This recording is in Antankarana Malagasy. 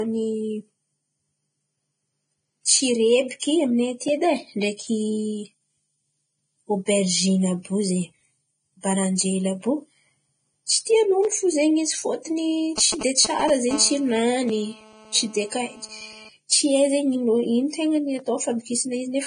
ataon̈y tsirebiky amin̈ay aty edy ai, obergin̈y àby io zen̈y baranjely àby io, tsy tian'olo fo zen̈y fôton̈y tsy dia, tsara zen̈y tsironany. Tsy hay zen̈y nino atao fandokisana izy nefa